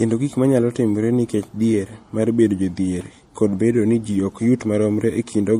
Kendo gik ma nyalo timore nikech dhier mar bedo jodhier kod bedo ni ji ok yuti maromre e kind